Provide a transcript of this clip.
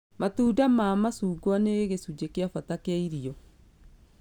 Matunda ma macungwa nĩ gĩcunji kĩa bata kĩa irio